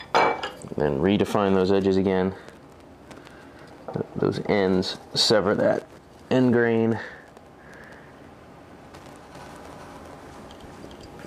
Then redefine those edges again. Those ends, sever that end grain.